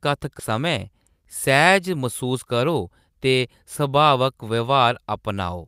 कत्थ समें सैह्‌ज मसूस करो ते सभावक व्यहार अपनाओ।